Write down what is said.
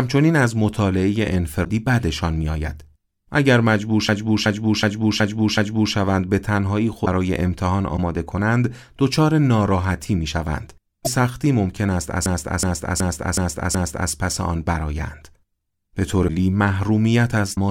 همچنین از مطالعه انفرادی بدشان می آید. اگر مجبور شوند به تنهایی خود برای امتحان آماده کنند دچار ناراحتی می شوند سختی ممکن است از پس آن برایند. به طور کلی محرومیت از تماس